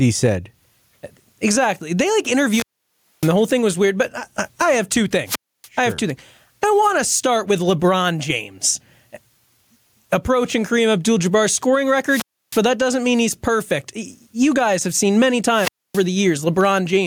he said. Exactly. They like interviewed The whole thing was weird, but I, have two things. Sure. I have two things. I want to start with LeBron James. Approaching Kareem Abdul Jabbar's scoring record, that doesn't mean he's perfect. You guys have seen many the years LeBron James